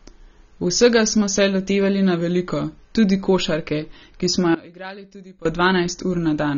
Vsega smo se lotevali na veliko, tudi košarke, ki smo jo igrali tudi po dvanajst ur na dan.